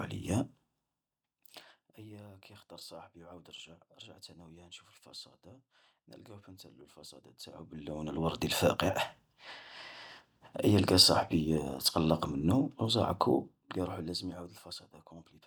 وعليا. ايا كي خطر صاحبي وعاود رجع، رجعت انا وياه نشوفو فالفاصادة، نلقاوه بنترلو الفاصادة تاعو باللون الوردي الفاقع، ايا لقا صاحبي تقلق منو و زعكو و لقا روجو لازم يعاود الفاصادا كومبلي